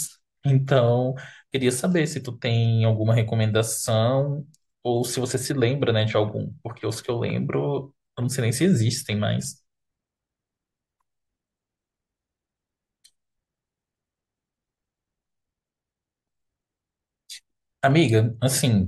Então, queria saber se tu tem alguma recomendação ou se você se lembra, né, de algum, porque os que eu lembro, eu não sei nem se existem mais. Amiga, assim,